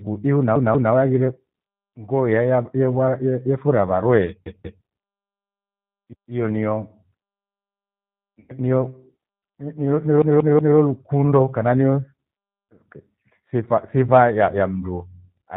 hio nawaighire ngoi yagha ye- gwa- ye- yefura varuwee. Hiyo nio, nio nio- nio- niolukundo kana nio sifa- sifa ya mndu